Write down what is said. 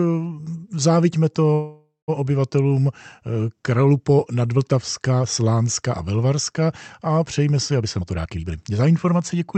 eh, záviďme to obyvatelům eh, Kralupo, Nadvltavska, Slánska a Velvarska a přejme si, aby se motoráky líbily. Za informaci děkuji.